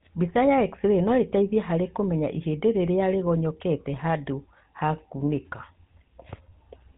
Mbica ya X-ray noĩteithie harĩ kũmenya ihĩndi rĩrĩa rĩgonyokete handũ ha kunĩka